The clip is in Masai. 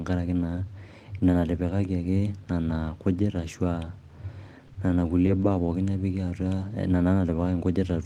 tenkaraki naa ina natipikaki ake nena kujit ashu aa nena kulie baak ake pookin naatipika nkujit atwa